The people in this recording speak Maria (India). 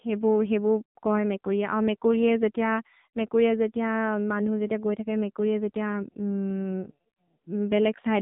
हेबु कोए मेकुरि अ, मेकुरि अ जितिअ, मेकुरि अ जितिअ मनु जितिअ गोइत कोए। मेकुरि अ जितिअ बेलेक् सैदे